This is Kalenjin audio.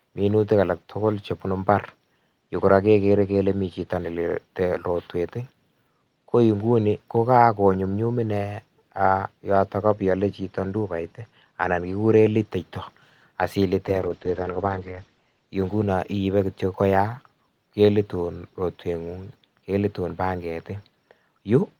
minutik alak tugul chepunu imbar, yu koraa kegere kele mi chito nelete rotwet koinguni kogako nyumnyum inee yo kapiale chito ndupait anan kigure liteito asilite rotwet anan panget, yu nguno i'ipe kityo koyaa kelitun rotwet kei ng'ung' kelitun panget, yu